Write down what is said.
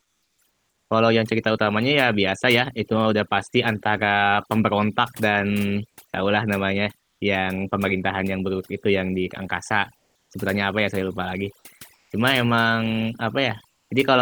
kalau yang cerita utamanya ya biasa ya itu mah udah pasti antara pemberontak dan tahulah namanya yang pemerintahan yang buruk itu yang di angkasa sebutannya apa ya saya lupa lagi cuma emang apa ya jadi kalau